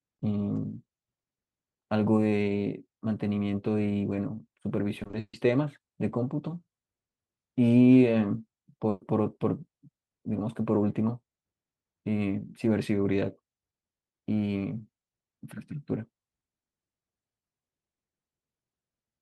y algo de mantenimiento y, bueno, supervisión de sistemas de cómputo. Y eh, por, por, por, digamos que por último, eh, ciberseguridad y infraestructura.